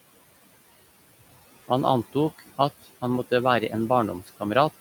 Han antok at han måtte være en barndomskamerat